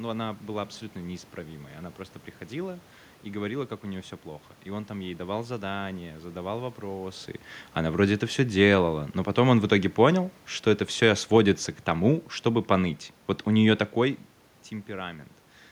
ну, она была абсолютно неисправимая. Она просто приходила и говорила, как у нее все плохо. И он там ей давал задания, задавал вопросы. Она вроде это все делала. Но потом он в итоге понял, что это все сводится к тому, чтобы поныть. Вот у нее такой темперамент.